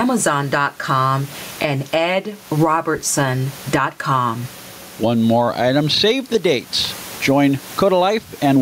amazon.com, and edrobertson.com. One more item save the dates. Join Cota Life and